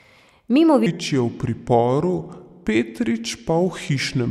Mimović je v priporu, Petrič pa v hišnem